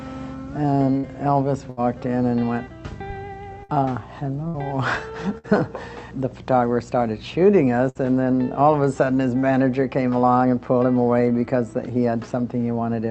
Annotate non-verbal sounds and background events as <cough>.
And Elvis walked in and went, uh, hello. <laughs> the photographer started shooting us, and then all of a sudden his manager came along and pulled him away because he had something he wanted